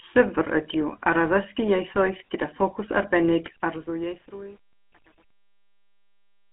Llyfr ydyw ar addysgu ieithoedd gyda ffocws arbennig ar ddwyieithrwydd ac addysgu ail iaith.